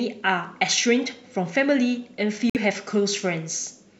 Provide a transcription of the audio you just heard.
are estranged from family and few have close friends